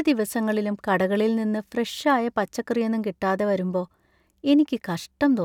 ദിവസങ്ങളിലും കടകളിൽ നിന്ന് ഫ്രഷ് ആയ പച്ചക്കറിയൊന്നും കിട്ടാതെ വരുമ്പോ എനിക്ക് കഷ്ട്ടം